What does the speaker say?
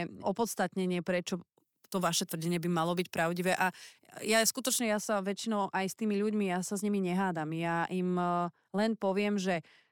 opodstatnenie, prečo to vaše tvrdenie by malo byť pravdivé. A ja skutočne, ja sa väčšinou aj s tými ľuďmi, ja sa s nimi nehádam. Ja im eh, len poviem, že